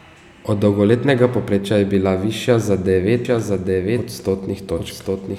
Od dolgoletnega povprečja je bila višja za devet odstotnih točk.